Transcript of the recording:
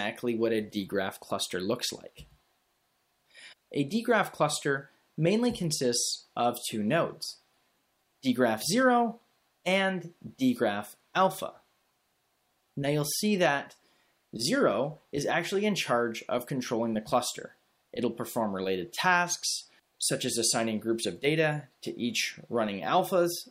what a dgraph cluster looks like. A dgraph cluster mainly consists of two nodes, dgraph 0 and dgraph alpha. Now you'll see that 0 is actually in charge of controlling the cluster. It'll perform related tasks, such as assigning groups of data to each running alphas,